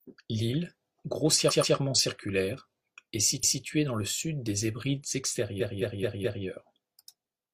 L'île, grossièrement circulaire, est située dans le Sud des Hébrides extérieures.